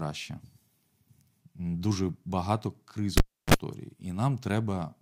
найкраща. Дуже багато кризових історій. І нам треба,